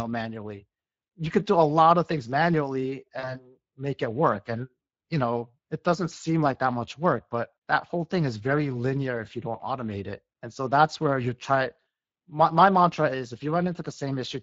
manually. You could do a lot of things manually and make it work. And, you know, it doesn't seem like that much work, but that whole thing is very linear if you don't automate it. And so that's where you try, my, my mantra is if you run into the same issue